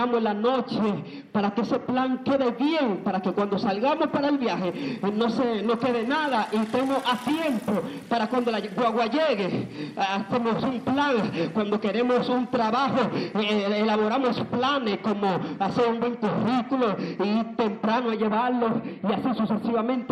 en la noche para que ese plan quede bien, para que cuando salgamos para el viaje eh, no, se, no quede nada y estemos a tiempo para cuando la guagua llegue. Ah, hacemos un plan, cuando queremos un trabajo, eh, elaboramos planes como hacer un buen currículo y temprano a llevarlos y así sucesivamente.